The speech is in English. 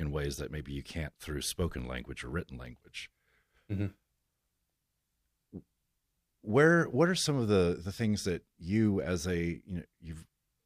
in ways that maybe you can't through spoken language or written language mm-hmm. where what are some of the the things that you as a you know you've